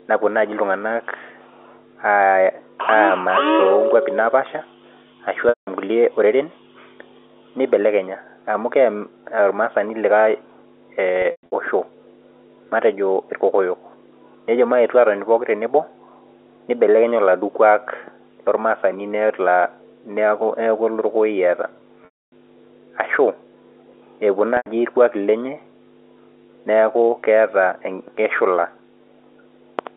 kiama amu kelelek eyam oltungani Le likae osho